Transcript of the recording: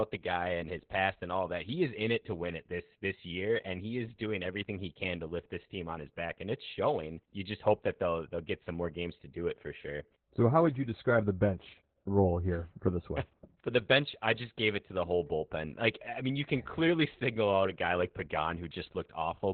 the guy and his past and all that, he is in it to win it this this year, and he is doing everything everything he can to lift this team on his back, and it's showing. You just hope that they'll they'll get some more games to do it for sure. So, how would you describe the bench role here for this one? for the bench, I just gave it to the whole bullpen. Like, I mean, you can clearly single out a guy like Pagan who just looked awful,